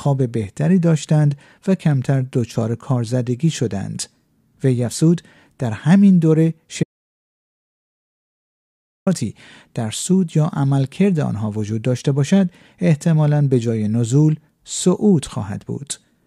خواب بهتری داشتند و کمتر دچار کارزدگی شدند و افزود در همین دوره شرکت تغییراتی در سود یا عملکرد آنها وجود داشته باشد احتمالاً به جای نزول صعود خواهد بود